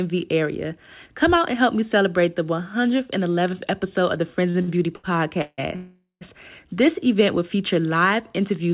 DMV area. Come out and help me celebrate the 111th episode of the Friends in Beauty podcast. This event will feature live interviews